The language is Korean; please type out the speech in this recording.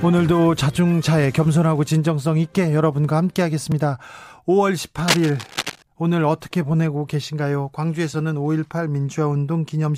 오늘도 자중차에 겸손하고 진정성 있게 여러분과 함께 하겠습니다. 5월 18일 오늘 어떻게 보내고 계신가요? 광주에서는 5.18 민주화운동 기념식이